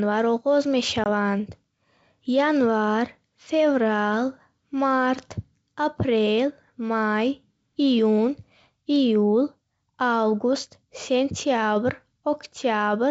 январ оғоз мешаванд: январ, феврал, март, апрел, май, июн, июл, август, сентябр, октябр,